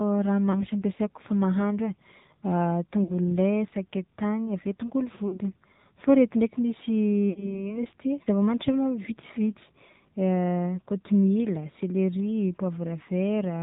raha magnitry ampiasaiko kofa mahandro ai: tongolo lay, sakay tany, avy zo tongolo vodiny; fô reto ndraiky misy ino izy ty zava-manitra ma- vitsivitsy: kôtomila, selery, poivre vert,